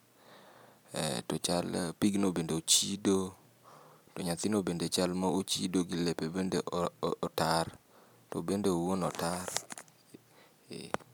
to ochal pigno bende ochido. To nyathino bende chal mochido to lepe bende otar to obende owuon otar, eh.